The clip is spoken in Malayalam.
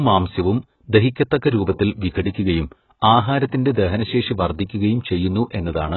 മാംസ്യവും ദഹിക്കത്തക്ക രൂപത്തിൽ വിഘടിക്കുകയും ആഹാരത്തിന്റെ ദഹനശേഷി വർദ്ധിക്കുകയും ചെയ്യുന്നു എന്നതാണ്